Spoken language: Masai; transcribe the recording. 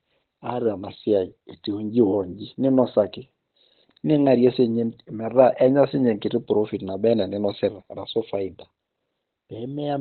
, aataa enasiai eitiuji oji, ning'arie siininye metaa kenya siininye enkiti profit nabaa enaa eninosita arasu faida , peemiya